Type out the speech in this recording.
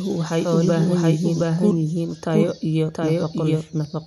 Xooluhu waxay u baahan yihiin quud tayo iyo nafaqo